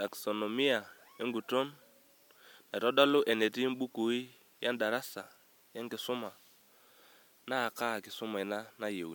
taksonomia enguton naitodolu enetii mbukui yaa darasa, yaa kisuma , naakaa kisuma ina nayieuni.